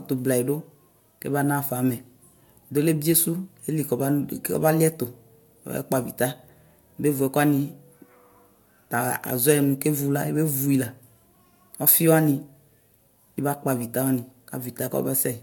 blayidʋ kɛbana ɣafa amɛ edole biesʋ kɔba liɛtʋ ɛkpavita ɛbevʋ ɛkʋ wani ta azɔɛnʋ kevʋ la ɛbevʋila ɔfiwani kibakpɔ avita wani kavitawani kɔ masɛ